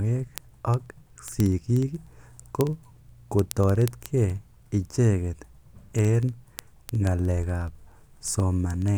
ak sikik ko kotoretke icheketen ngalekab somanet,